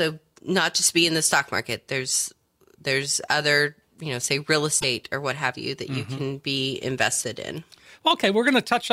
not just be in the stock market. There's there's other you know say real estate or what have you that mm-hmm. you can be invested in. Okay, we're going to touch